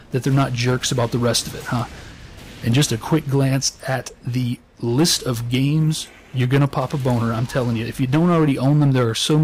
that they're not jerks about the rest of it, huh? And just a quick glance at the list of games you're going to pop a boner, I'm telling you. If you don't already own them, there are so